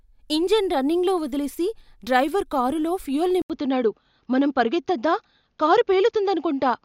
Engine రన్నింగ్లో వదిలేసి driver కారులో ఫ్యూయల్ నింపుతున్నాడు. మనం పరుగెత్తొద్దా? కారు పేలుతుందనుకుంటా.